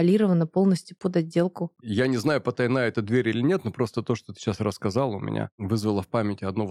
завуалировано полностью под отделку. Я не знаю, потайная это дверь или нет, но просто то, что ты сейчас рассказал, у меня вызвало в памяти одно